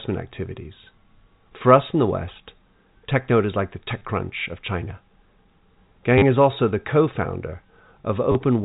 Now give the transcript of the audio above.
activities. For us in the West, TechNode is like the TechCrunch of China. Gang is also the co founder of